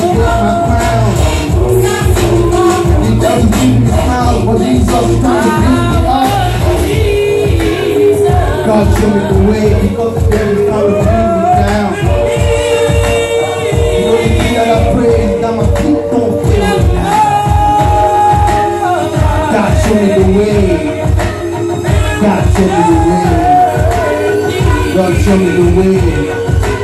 get my crown. It doesn't keep me proud, but these other times beat me up. God showed me the way because the devil's trying to bring me down. You know The thing that I pray is that my feet don't feel me now. God showed me the way. God showed me the way. God showed me the way